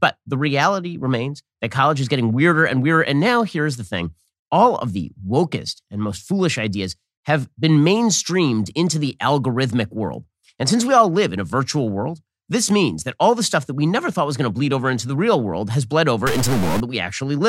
But the reality remains that college is getting weirder and weirder. And now here's the thing all of the wokest and most foolish ideas have been mainstreamed into the algorithmic world. And since we all live in a virtual world, this means that all the stuff that we never thought was going to bleed over into the real world has bled over into the world that we actually live